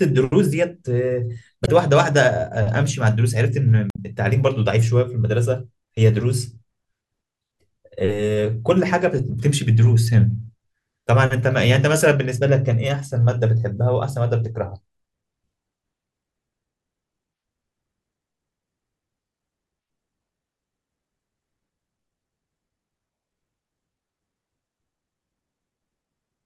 الدروس ديت آه، واحده واحده آه، امشي مع الدروس عرفت ان التعليم برضو ضعيف شويه في المدرسه هي دروس آه، كل حاجه بت- بتمشي بالدروس هنا طبعا انت ما يعني انت مثلا بالنسبه لك كان ايه احسن ماده بتحبها واحسن ماده بتكرهها